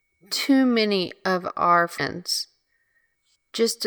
too many of our friends. Just